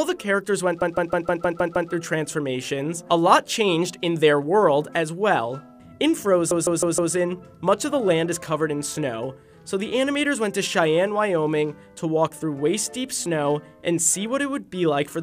the characters went through transformations, a lot changed in their world as well. In Frozen, much of the land is covered in snow, so the animators went to Cheyenne, Wyoming to walk through waist deep snow and see what it would be like for